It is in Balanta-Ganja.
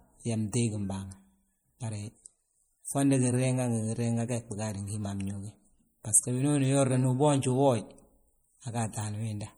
yaa bteegim bàa ma. Bari fondi ginriinga, ngi ginriinga, gee bigaadi ngi hí ma a bñuugi. Basgo winooni yorni uboonje, uwooye, aga ataan wiinda.